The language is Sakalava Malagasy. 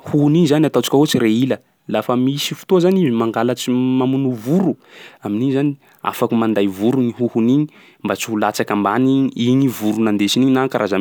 hohony iny ataontsika ohatsy reila, lafa misy fotoa zany izy mangalatsy mamono voro, amin'igny zany afaky manday voro io hohony igny mba tsy ho latsaka ambany in- igny vorona andesiny igny na karazan-biby